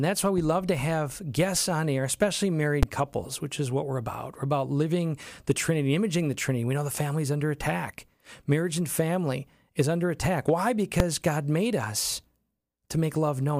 that's why we love to have guests on air, especially married couples, which is what we're about. We're about living the Trinity, imaging the Trinity. We know the family is under attack. Marriage and family is under attack. Why? Because God made us to make love known.